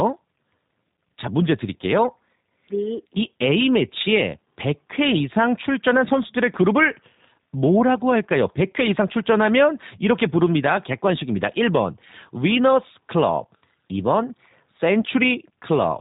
자, 문제 드릴게요. 네. 이 A 매치에 100회 이상 출전한 선수들의 그룹을 뭐라고 할까요? 100회 이상 출전하면 이렇게 부릅니다. 객관식입니다. 1번 위너스 클럽, 2번 센츄리 클럽,